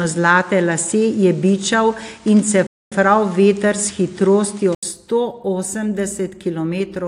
zlate lase je bičal in cefral veter s hitrostjo sto osemdeset kilometrov